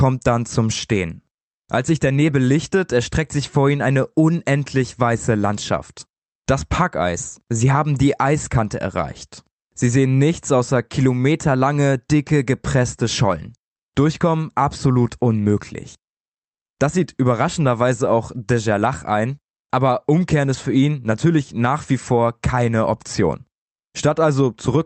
kommt dann zum Stehen. Als sich der Nebel lichtet, erstreckt sich vor ihnen eine unendlich weiße Landschaft. Das Packeis. Sie haben die Eiskante erreicht. Sie sehen nichts außer kilometerlange, dicke, gepresste Schollen. Durchkommen absolut unmöglich. Das sieht überraschenderweise auch de Dejalach ein, aber umkehren ist für ihn natürlich nach wie vor keine Option. Statt also zurück